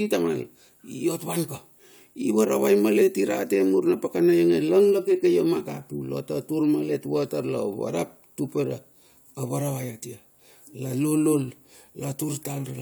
tamal. I ot van ka ivaravai malet irate mur na pakana ionge lang la keke iomaka piu la tatur malet vua tar la varap tupere a varavai atia la lulul, la tul tarla